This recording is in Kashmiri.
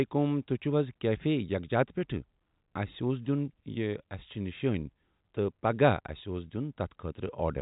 علیکُم تُہۍ چھِو حظ کیفے یکجات پٮ۪ٹھٕ اسہِ اوس دِیُن یہِ اسہِ چھِ نِشٲنۍ تٕہ پگہہ اسہِ اوس دیُن تتھ خٲطرٕ آرڈر۔